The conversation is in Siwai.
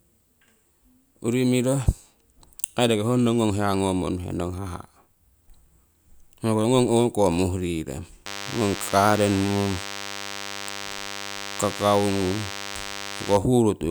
Urii miro aii rokii ho nong ngong hiya ngomo nuhenong haha'. Hoko ngong o'ko muh rirong ngong kareni ngung, kakau ngung, hoko huruu